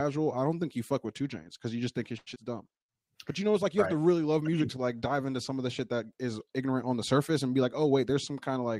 casual, I don't think you fuck with 2 Chainz because you just think his shit's dumb. But you know, it's like you right. have to really love music to like dive into some of the shit that is ignorant on the surface and be like, oh wait, there's some kind of like